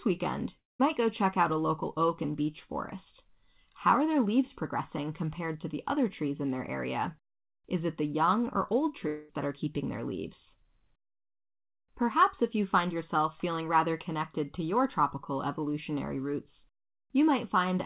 weekend, might go check out a local oak and beech forest. How are their leaves progressing compared to the other trees in their area? Is it the young or old trees that are keeping their leaves? Perhaps if you find yourself feeling rather connected to your tropical evolutionary roots, you might find